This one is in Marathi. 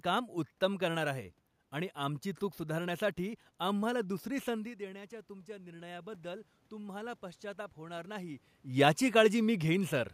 काम उत्तम करणार आहे आणि आमची चूक सुधारण्यासाठी आम्हाला दुसरी संधी देण्याच्या तुमच्या निर्णयाबद्दल तुम्हाला पश्चात्ताप होणार नाही याची काळजी मी घेईन सर!